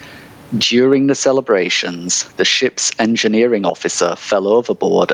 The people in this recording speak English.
During the celebrations, the ship's engineering officer fell overboard